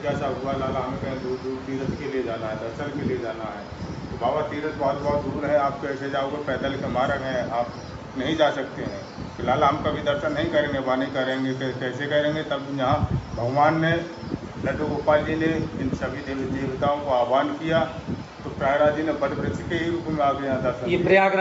जिज्ञासा हुआ लाला हमें कहीं दूर दूर तीर्थ के लिए जाना है दर्शन के लिए जाना है तो बाबा तीर्थ बहुत बहुत दूर है आप कैसे तो जाओगे पैदल के मार्ग हैं आप नहीं जा सकते हैं फिलहाल तो हम कभी दर्शन नहीं करेंगे नहीं करेंगे कैसे करेंगे तब यहाँ भगवान ने लड्डू गोपाल जी ने इन सभी देवी देवताओं को आह्वान किया प्रयागराज ने बट वृक्ष के ही रूप में आप यहाँ दर्शन ये